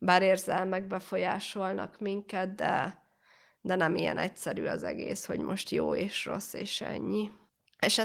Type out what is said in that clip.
bár érzelmek befolyásolnak minket, de, de nem ilyen egyszerű az egész, hogy most jó és rossz és ennyi. Esetleg